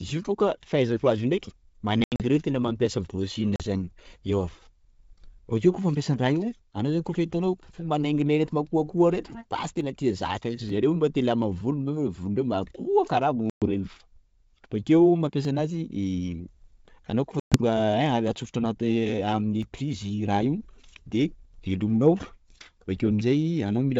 izy io boka fahaizako azy io ndreky manaingy reo tena mampiasa brushing zany ewa akeo fao fampiasana raha iny anao koa fampiasana raha iny e! anao zany koafa itanao manainginay reto makoakoa reto, basy tena tia zaka io mintsy; zareo mba te halama volo nefa volon-dreo makoa kara mongo reny, bakeo mampiasa anazy anao koa fa tonga atsofotra anaty amin'ny prise raha io, de velominao bakeo amizay anao mila